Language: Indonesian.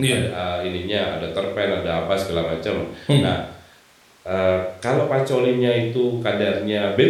hmm. yeah. ada uh, ininya, ada terpen, ada apa segala macam. Hmm. Nah, uh, kalau pacolinya itu kadarnya